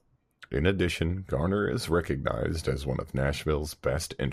In addition, Garner is recognized as one of Nashville's best